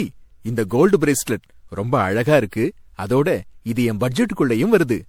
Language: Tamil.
இந்த கோல்டு பிரேஸ்லெட் ரொம்ப அழகா இருக்கு, அதோட இது என் பட்ஜெட்டுக்குள்ளயும் வருது.